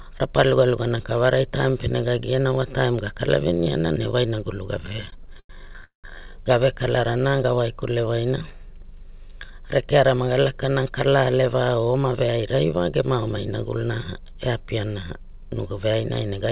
Rapa lugalugana kairai taim pene ga giana wa taim ga kalavenana ne wa inagulu gave gave kalarana ga waikule waina rekeara nma ga lakana kala aleva or oma verirai wa gnia oma inagulna e apiana veai rai ne ga